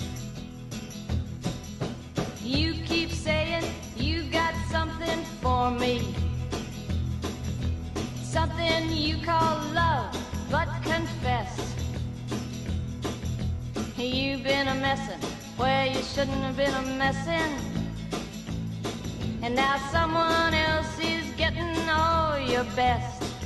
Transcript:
You've been a messin' where you shouldn't have been a messin'. And now someone else is getting all your best.